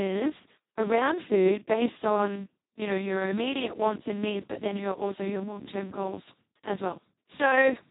around food based on, you know, your immediate wants and needs, but then you're also your long-term goals as well. So,